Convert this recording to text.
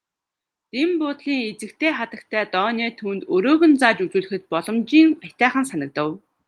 Дэн буудлын эзэгтэй хатагтай Дооне түүнд өрөөг нь зааж өгч үзүүлэхэд боломжийн аятайхан санагдав.